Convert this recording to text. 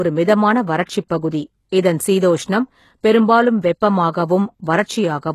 ஒரு மிதமான வறட்சிப் பகுதி, இதன் சீதோஷ்ணம் பெரும்பாலும் வெப்பமாகவும் வறட்சியாகவும்